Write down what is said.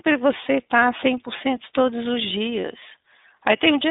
você tá 100% todos os dias. Aí tem um dia que